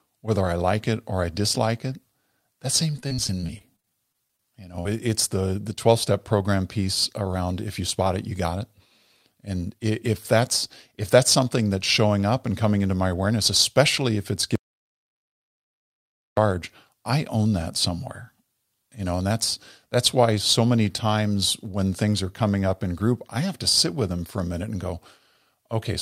whether I like it or I dislike it, that same thing's in me. You know, it, it's the the twelve step program piece around if you spot it, you got it. And if that's if that's something that's showing up and coming into my awareness, especially if it's giving charge, I own that somewhere. You know, and that's that's why so many times when things are coming up in group, I have to sit with them for a minute and go, okay,